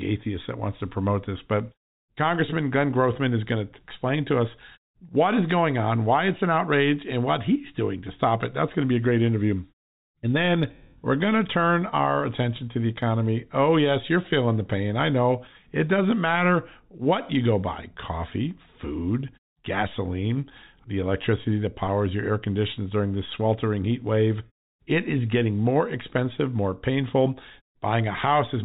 atheist that wants to promote this. But Congressman Glenn Grothman is going to explain to us what is going on, why it's an outrage, and what he's doing to stop it. That's going to be a great interview. And then we're going to turn our attention to the economy. Oh, yes, you're feeling the pain. I know. It doesn't matter what you go buy coffee, food, gasoline, the electricity that powers your air conditioners during this sweltering heat wave. It is getting more expensive, more painful. Buying a house is